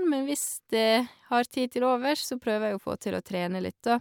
Men hvis jeg har tid til overs, så prøver jeg å få til å trene litt, da.